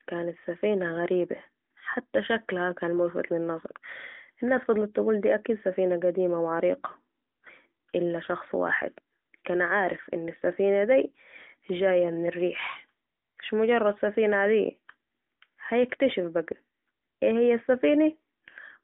كانت سفينه غريبه حتي شكلها كان ملفت للنظر الناس فضلت تقول دي اكيد سفينه قديمه و عريقه، الا شخص واحد كان عارف أن السفينه دي جايه من الريح مش مجرد سفينه عادية ، هيكتشف بقي أي هي السفينه ،